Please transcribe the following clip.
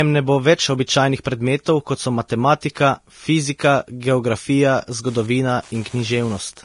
njem ne bo več običajnih predmetov, kot so matematika, fizika, geografija, zgodovina in književnost.